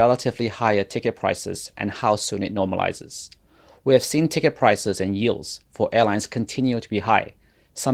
relatively higher ticket prices and how soon it normalizes. We have seen ticket prices and yields for airlines continue to be high,